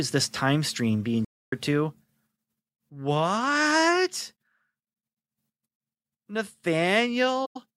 is this time stream being to. What? Nathaniel